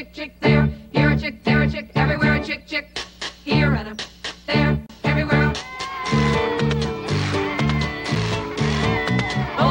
chick chick there. Here a chick, there a chick, everywhere a chick chick. Here and a there, everywhere. Old